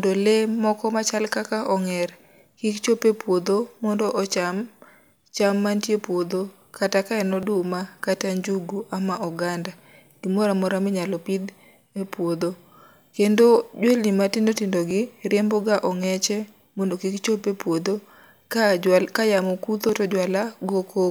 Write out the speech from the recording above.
lee moko machal kaka ongér, kik chop e puodho mondo ocham cham mantie e puodho, kata ka en oduma kata njugu ama oganda. Gimoro amora minyalo pidh e puodho. Kendo jwelni matindo tindo gi riembo ga ongéche mondo kik chop e puodho. Ka yamo kutho to jwala go koko,